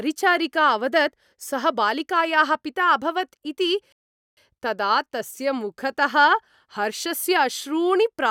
परिचारिका अवदत् सः बालिकायाः पिता अभवत् इति तदा तस्य मुखतः हर्षस्य अश्रूणि